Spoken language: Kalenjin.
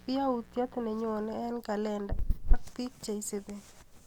yautyet nenyoneeng kalendait ak piik cheeisupi.